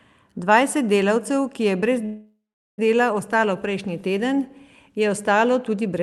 Dvajset delavcev, ki je brez dela ostalo prejšnji teden, je ostalo tudi